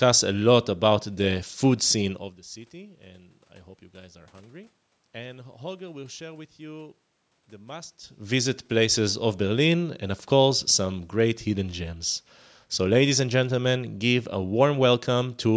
a lot about the food scene of the city, and I hope you guys are hungry. And Holger will share with you the must visit places of Berlin, and of course, some great hidden gems. So, ladies and gentlemen, give a warm welcome to